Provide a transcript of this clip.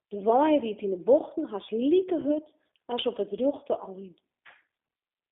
De wein ried yn 'e bochten hast like hurd as op it rjochte ein.